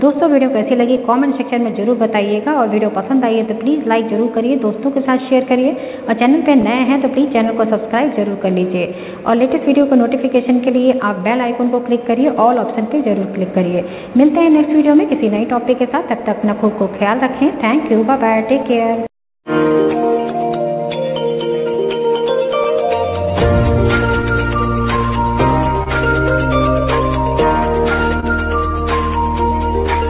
दोस्तों वीडियो कैसी लगी कॉमेंट सेक्शन में ज़रूर बताइएगा और वीडियो पसंद आई है तो प्लीज़ लाइक ज़रूर करिए दोस्तों के साथ शेयर करिए और चैनल पर नए हैं तो प्लीज़ चैनल को सब्सक्राइब जरूर कर लीजिए और लेटेस्ट वीडियो को नोटिफिकेशन के लिए आप बेल आइकन को क्लिक करिए ऑल ऑप्शन पर जरूर क्लिक करिए मिलते हैं नेक्स्ट वीडियो में किसी नई टॉपिक के साथ तब तक अपना खुद को ख्याल रखें thank you bye bye take care